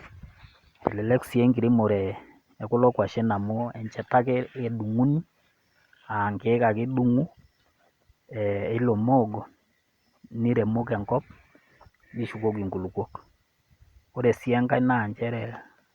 elelek sii enkiremore e kulo kwashen amu enchata ake idung'uni, aa nkeek ake idung'u e ilo moogo, niremoki enkop, nishukoki inkulukwok. Ore sii enkai naa